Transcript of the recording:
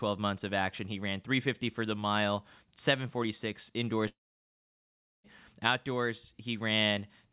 12 months of action. He ran 350 for the mile, 746 indoors Outdoors, he ran